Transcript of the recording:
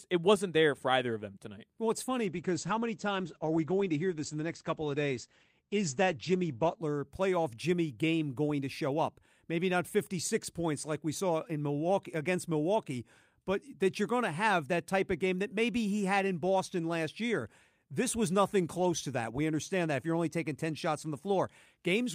it wasn't there for either of them tonight. Well, it's funny because how many times are we going to hear this in the next couple of days? Is that Jimmy Butler playoff Jimmy game going to show up? Maybe not 56 points like we saw in Milwaukee against Milwaukee, but that you're going to have that type of game that maybe he had in Boston last year. This was nothing close to that. We understand that if you're only taking 10 shots from the floor. Games